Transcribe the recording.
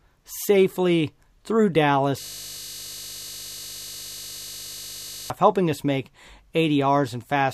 safely through Dallas, half, helping us make ADRs and fast